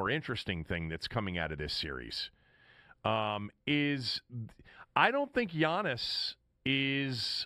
interesting thing that's coming out of this series, um, is I don't think Giannis is